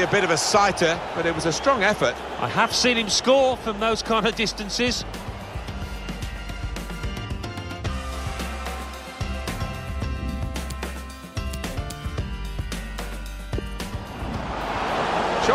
a bit of a sighter, but it was a strong effort. I have seen him score from those kind of distances.